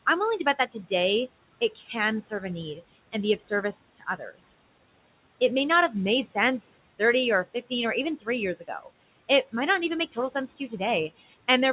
I'm willing to bet that today it can serve a need and be of service to others. It may not have made sense 30 or 15 or even three years ago. It might not even make total sense to you today. And there